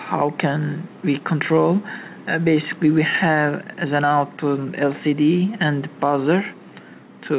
how can we control uh, basically we have as an output LCD and buzzer to